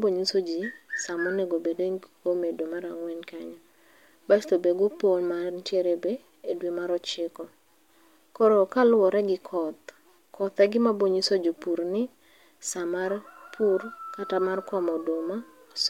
bonyiso jii sama onego bed ni gikome e dwe mar angwen kanyo basto be gi opon mantiere be e dwe mar ochiko. Koro kaluore gi koth, koth egima bonyiso jii ni saa mar pur kata mar komo oduma